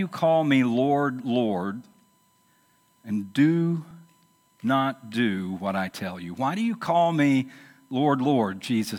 call me Lord, Lord, and do not do what I tell you? Why do you call me Lord, Lord, Jesus